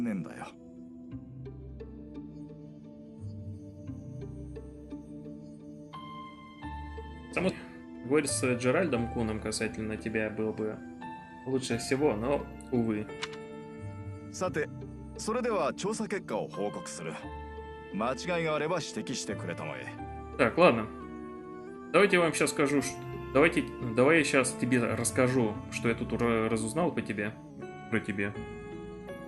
само говорить с Джеральдом Куном касательно тебя было бы лучше всего, но, увы. さてそれでは調査結果を報告する間違いがあれば指摘してくれたまえ Так, ладно. Давайте я вам сейчас скажу, что... Давайте, давай я сейчас тебе расскажу, что я тут разузнал по тебе, про тебе,